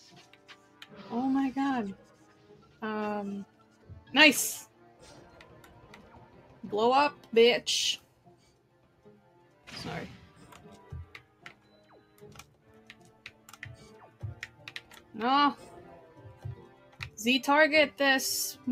Oh my god. Um. Nice! Blow up, bitch. Sorry. No. Z target this